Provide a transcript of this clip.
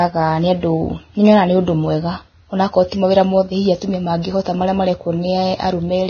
nyonaga nĩ andũ nĩ nyonaga nĩ ũndũ mwega, onokorwo ti mawĩra mothe hihi atumia mangĩhota marĩa marekwo nĩ arũmerĩ,